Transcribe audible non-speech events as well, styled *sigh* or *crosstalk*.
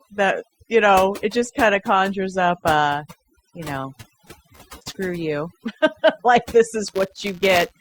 that you know it just kind of conjures up uh you know screw you *laughs* like this is what you get